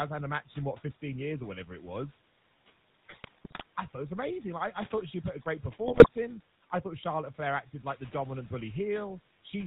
has had a match in what fifteen years or whatever it was, I thought it was amazing. I, I, thought she put a great performance in. I thought Charlotte Flair acted like the dominant bully heel. She's